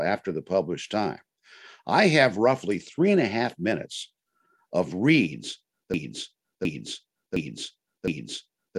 after the published time. I have roughly three and a half minutes of reads that